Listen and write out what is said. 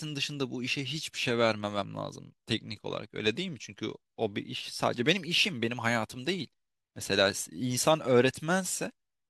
dışında bu işe hiçbir şey vermemem lazım teknik olarak. Öyle değil mi? Çünkü o bir iş sadece benim işim, benim hayatım değil. Mesela insan öğretmense